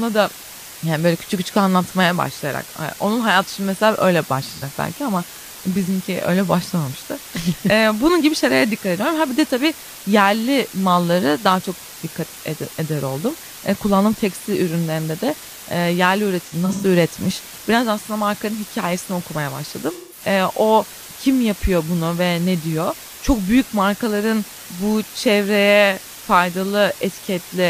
ona da yani böyle küçük küçük anlatmaya başlayarak. E, onun hayatı şimdi mesela öyle başlayacak belki ama bizimki öyle başlamamıştı. ee, bunun gibi şeylere dikkat ediyorum. Ha bir de tabii yerli malları daha çok dikkat ed- eder oldum. E, kullandığım tekstil ürünlerinde de e, yerli üretim nasıl üretmiş biraz aslında markanın hikayesini okumaya başladım. E, o kim yapıyor bunu ve ne diyor? Çok büyük markaların bu çevreye faydalı etiketli